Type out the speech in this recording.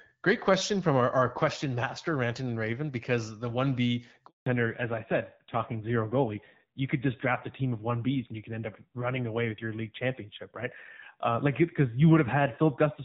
Great question from our, our question master, Ranton and Raven, because the 1B goaltender, as I said, talking zero goalie, you could just draft a team of 1Bs and you can end up running away with your league championship, right? Uh, like, because you would have had Filip Gustavsson